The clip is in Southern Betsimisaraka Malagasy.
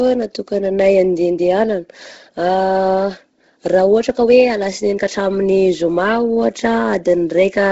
ah natokananay handehandehanana, raha ohatra ka hoe alasinainy ka hatramin'ny zoma ohatra adin'ny raika